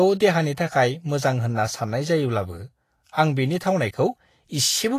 देहानि थाखाय मोजां होन्ना सान्नाय जायोब्लाबो आं बेनि थावनायखौ एसेबो